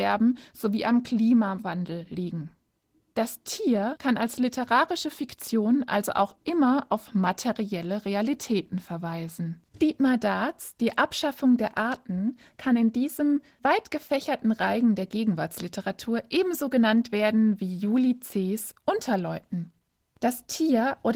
sowie am Klimawandel liegen. Das Tier kann als literarische Fiktion also auch immer auf materielle Realitäten verweisen. Dietmar Darts Die Abschaffung der Arten kann in diesem weit gefächerten Reigen der Gegenwartsliteratur ebenso genannt werden wie Juli C.'s Unterleuten. Das Tier oder